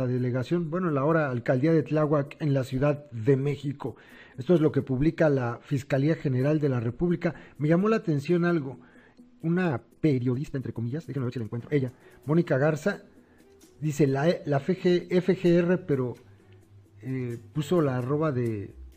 la delegación, bueno, la ahora alcaldía de Tláhuac, en la Ciudad de México. Esto es lo que publica la Fiscalía General de la República. Me llamó la atención algo. Una periodista, entre comillas, déjenme ver si la encuentro, ella, Mónica Garza, dice la, la FGR, pero eh, puso la arroba de,